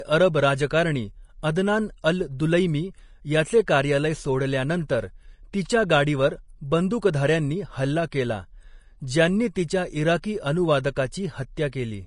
अरब राजकारणी Adnan al Dulaimi याचे कार्यालय सोडल्यानंतर, तिच्या गाडीवर बंदूकधाऱ्यांनी हल्ला केला, ज्यांनी तिच्या इराकी अनुवादकाची हत्या केली.